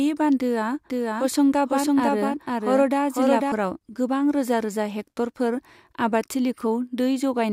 बान्दोआ हशंगाबाद आरो हरदा जिल्लाफोराव गोबां रोजा रोजा हेक्ट'रफोर आबादथिलिखौ दै जगायना